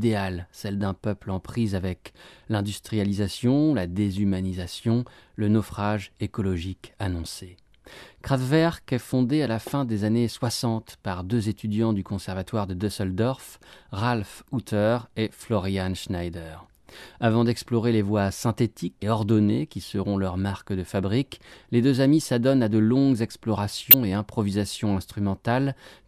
idéale, celle d'un peuple en prise avec l'industrialisation, la déshumanisation, le naufrage écologique annoncé. Kraftwerk est fondé à la fin des années 60 par deux étudiants du conservatoire de Düsseldorf, Ralph Uther et Florian Schneider. Avant d'explorer les voies synthétiques et ordonnées qui seront leur marque de fabrique, les deux amis s'adonnent à de longues explorations et improvisations instrumentales